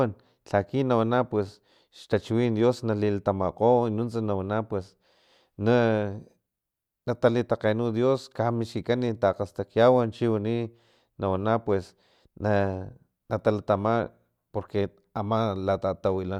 laki nawana pus xtachiwin dios nalilatamagko nuntsa nawana pus na natalitakgenu dios kamixkikan takgastakgyawat chiwani nawana pues na natalatama porque ama latatawila